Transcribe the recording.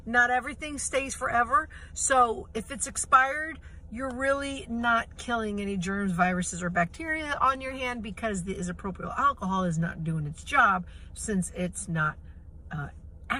Not everything stays forever. So if it's expired, you're really not killing any germs, viruses, or bacteria on your hand because the isopropyl alcohol is not doing its job since it's not uh,